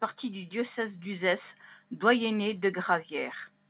partie du diocèse d'Uzès, doyenné de Gravières.